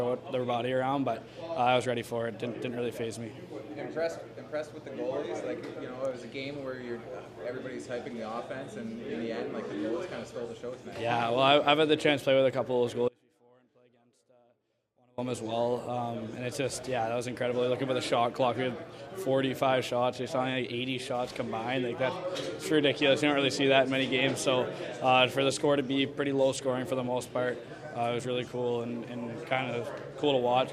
throw their body around, but uh, I was ready for it. Didn't, didn't really faze me. Impressed impressed with the goalies. Like you know, it was a game where you're everybody's hyping the offense, and in the end, like the goalies kind of stole the show tonight. Yeah, well, I, I've had the chance to play with a couple of those them as well. Um, and it's just, yeah, that was incredible. Looking at the shot clock, we had 45 shots. They saw like 80 shots combined. Like that's ridiculous. You don't really see that in many games. So uh, for the score to be pretty low scoring for the most part, uh, it was really cool and, and, kind of cool to watch